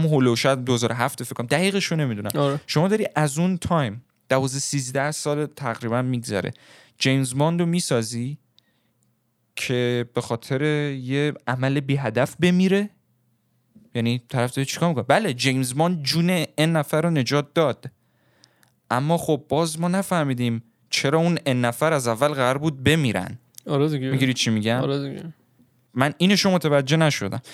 هولوشت 2007 فکر کنم دقیقش رو نمیدونم آره. شما داری از اون تایم دوازه سیزده سال تقریبا میگذره جیمز باند رو میسازی که به خاطر یه عمل بی هدف بمیره یعنی طرف داره چیکار میکنه بله جیمز باند جون ان نفر رو نجات داد اما خب باز ما نفهمیدیم چرا اون ان نفر از اول قرار بود بمیرن آره میگیری چی میگم آره دیگه. من اینشو متوجه نشدم